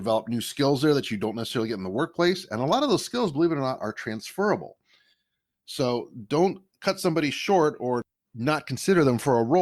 develop new skills there that you don't necessarily get in the workplace. And a lot of those skills, believe it or not, are transferable. So don't cut somebody short or not consider them for a role